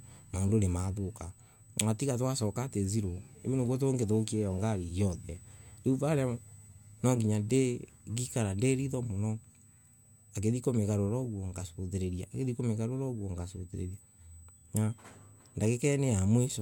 maundu ni mathoka na tiga twasoka ziro undu ucio ungethokia ngari yothe nwanginya ngikana ni ritho muno ngithie kumigarura uguo ngasuthiriria na dagika ya mwisho